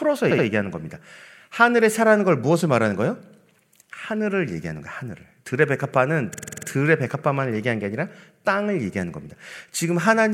풀어서 얘기하는 겁니다. 하늘의 새라는 걸 무엇을 말하는 거예요? 하늘을 얘기하는 거예요. 하늘을. 들의 백합화는 들의 백합화만을 얘기한 게 아니라 땅을 얘기하는 겁니다. 지금 하나님이